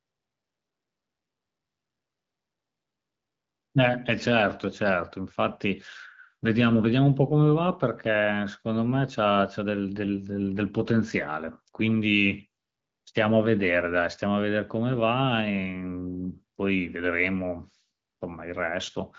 Eh, eh, certo, certo, infatti vediamo, vediamo un po' come va perché secondo me c'ha, c'ha del, del- del- del potenziale, quindi stiamo a vedere, dai, stiamo a vedere come va e poi vedremo insomma il resto